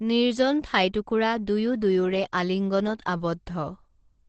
নিৰ্জন ঠাইটুকুৰা দুয়ো দুয়োৰে আলিংগনত আবদ্ধ